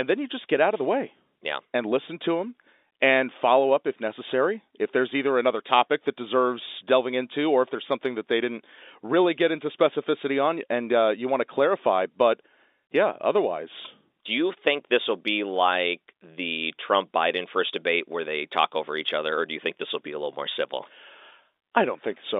and then you just get out of the way. Yeah. And listen to them and follow up if necessary. If there's either another topic that deserves delving into, or if there's something that they didn't really get into specificity on and uh, you want to clarify. But yeah, otherwise. Do you think this will be like the Trump Biden first debate where they talk over each other, or do you think this will be a little more civil? I don't think so.